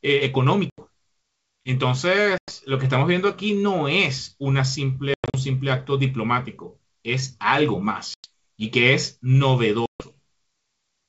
eh, económico. Entonces, lo que estamos viendo aquí no es una simple, un simple acto diplomático, es algo más y que es novedoso.